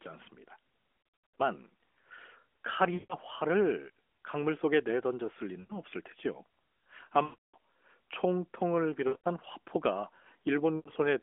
않습니다. 하지만 칼이나 활을 강물 속에 내던졌을 리는 없을 테지요. 아마도 총통을 비롯한 화포가 일본군 손에